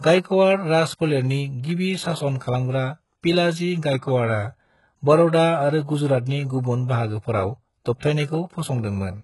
गायकवाड़ राज फोलेरनि गिबि सासन खालामग्रा पिलाजी गायकवाड़आ बड़ौदा आरो गुजरातनि गुबुन बाहागोफोराव दबथायनायखौ फसंदों मोन।